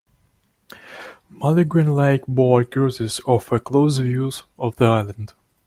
Maligne Lake boat cruises offer close views of the island.